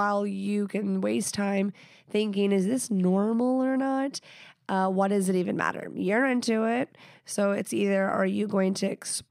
while you can waste time thinking, is this normal or not? Uh, what does it even matter? You're into it. So it's either are you going to explore